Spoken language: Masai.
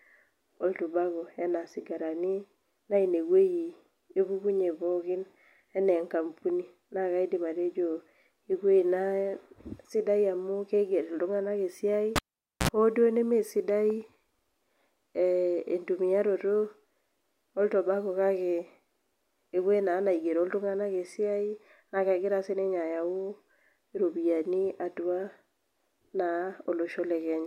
oltubako anaa sigarani, naa ine wueji epukunye pookin anaa, enkampuni. naa kaidim atejo ewueji naa sidai amu keiger iltunganak esiai, hoo duo nemesidai, entumiaroto, oltobako kake,, ewueji naigero iltunganak esiai naa kegira sii ninye ayau, iropiyiani atua naa olosho le Kenya.